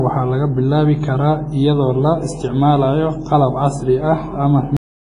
waxaa lagu bilaabi karaa iyadoo la isticmaalayo qalab casri ah ama